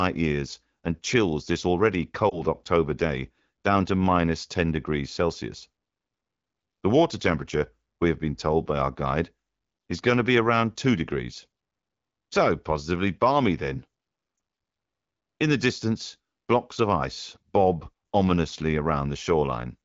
my ears and chills this already cold October day down to minus 10 degrees Celsius. The water temperature, we have been told by our guide, is going to be around 2 degrees. So positively balmy then. In the distance, blocks of ice bob ominously around the shoreline.